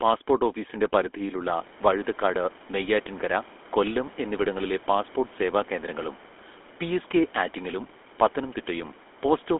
passport ഓഫീസിന്റെ പരിധിയിലുള്ള വഴുതക്കാട്, നെയ്യാറ്റിൻകര, കൊല്ലം എന്നിവിടങ്ങളിലെ പാസ്പോർട്ട് സേവാകേന്ദ്രങ്ങളും പിഎസ്കെ ആറ്റിങ്ങലും പത്തനംത്തിട്ടയും പോസ്റ്റ്